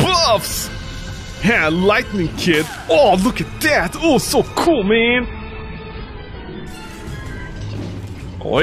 Buffs! Yeah, lightning kid. Oh, look at that! Oh, so cool, man! Oh, a